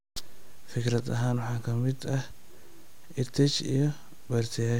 Fikradahaan waxaa ka mid ah EdTech iyo bartayaasha